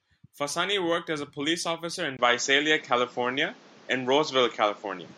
Fasani worked as a police officer in Visalia, California and Roseville, California.